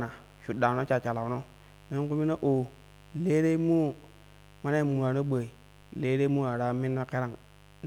shuɗɗano shashshalauno nen kumi na oo lu te moo mane murano ɓooi le te moo ta ra minno kerang,